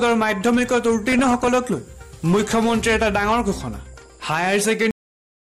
মাধ্যমিকত উত্তীৰ্ণসকলক লৈ মুখ্যমন্ত্ৰীৰ এটা ডাঙৰ ঘোষণা হায়াৰ ছেকেণ্ডেৰী পৰীক্ষাত